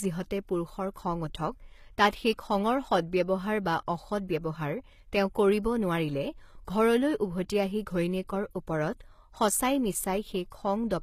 যিহতে পুৰুষৰ খং উঠক, তাত সেই খঙৰ সদ্ব্যৱহাৰ বা অসদ্ব্যৱহাৰ তেওঁ কৰিব নোৱাৰিলে, ঘৰলৈ উভতি আহি ঘৈণীয়েকৰ ওপৰত, সঁচাই মিছাই সেই খং